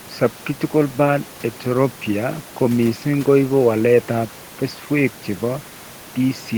Subcortical band heterotopia ko mising koibu walet ab keswek chebo DCX